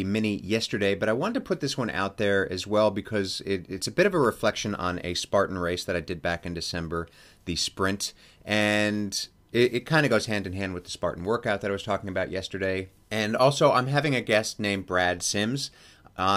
mini yesterday, but I wanted to put this one out there as well because it, it's a bit of a reflection on a Spartan race that I did back in December, the sprint. And it, it kind of goes hand in hand with the Spartan workout that I was talking about yesterday. And also, I'm having a guest named Brad Sims on